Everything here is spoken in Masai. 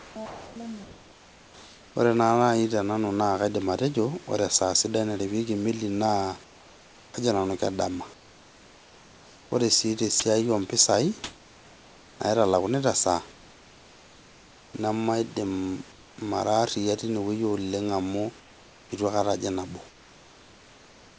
Ore nai tenanu naa kaidim atejo ore esaa sidai narewieki emeli naa kajo nanu kedama . Ore sii tesiai ompisai naitalakuni tesaa nemaidim , mara aria tine wueji amu itu aikata ajing nabo.